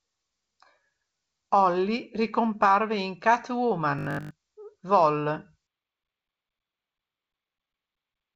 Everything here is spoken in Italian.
Holly ricomparve in "Catwoman" vol.